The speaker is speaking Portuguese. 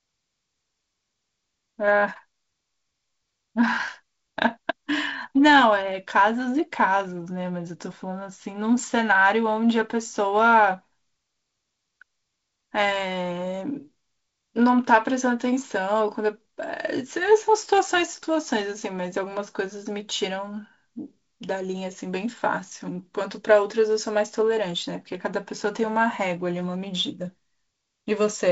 Ah, não, é casos e casos, né? Mas eu tô falando assim, num cenário onde a pessoa é, não tá prestando atenção. Quando, é, são situações, situações, assim, mas algumas coisas me tiram da linha, assim, bem fácil. Enquanto pra outras eu sou mais tolerante, né? Porque cada pessoa tem uma régua ali, uma medida. E você?